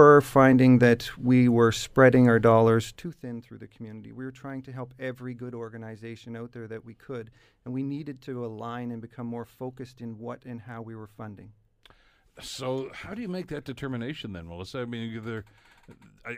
were finding that we were spreading our dollars too thin through the community. We were trying to help every good organization out there that we could, and we needed to align and become more focused in what and how we were funding. So, how do you make that determination then, Melissa? I mean, they're, I,